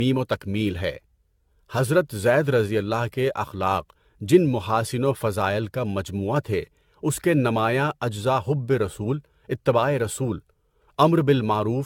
و تکمیل ہے، حضرت زیدؓ کے اخلاق جن محاسن و فضائل کا مجموعہ تھے اس کے نمایاں اجزا حُبّ رسول، اِتّباعِ رسول، امر بالمعروف،